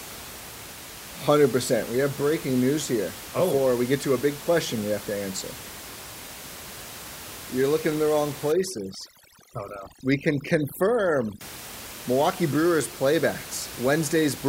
Hundred percent. We have breaking news here. Oh. Before oh. we get to a big question, we have to answer. You're looking in the wrong places. Oh no. We can confirm Milwaukee Brewers playbacks. Wednesday's